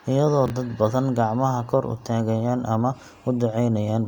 iyadoo dad badan gacmaha kor u taagayaan ama u ducaynayaan